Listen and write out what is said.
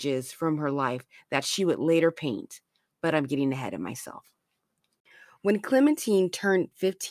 images from her life that she would later paint, but I'm getting ahead of myself. When Clementine turned 15,